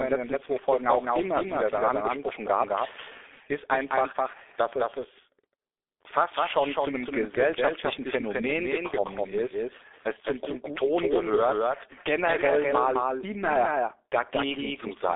wir in den letzten zwei Folgen auch immer wieder dann angesprochen gehabt, ist einfach, dass es fast schon zu einem gesellschaftlichen Phänomen gekommen ist, es zum guten Ton gehört, generell mal immer dagegen zu